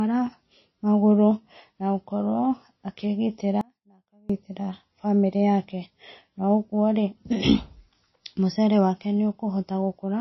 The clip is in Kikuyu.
magũrũ, na gũkorwo akĩgitĩra akagitĩra bamĩrĩ yake, o ũguo rĩ, mũcere wake nĩũkũhota gũkũra,